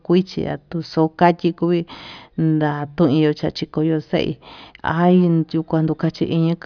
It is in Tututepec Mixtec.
axu kachi kui yatuya naxhikoyo xeí hay yuu kuachu kayuu iñi